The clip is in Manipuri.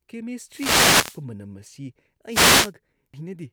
ꯀꯦꯃꯤꯁꯇ꯭ꯔꯤ ꯂꯦꯕꯇꯒꯤ ꯂꯥꯛꯄ ꯃꯅꯝ ꯑꯁꯤ ꯑꯩꯍꯥꯛ ꯍꯩꯅꯗꯦ ꯫